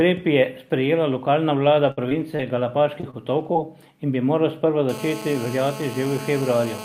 Ukrep je sprejela lokalna vlada province Galapaških otokov in bi moral sprva začeti veljati že v februarju.